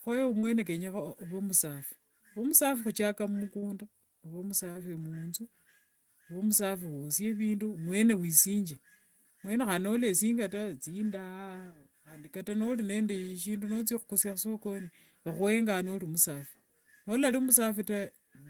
kho ewe mwene kenyekhana ove musafi, vomusafuli khuchaka mumukunda, ove musafi munzu wosie vindu mwene wisinge, mwene khandi nolesinga taa thindaa, khandi kata nori nde sindu nothia khukhusia khwishiro vakhurenganga nori musafi, nolari musafi taa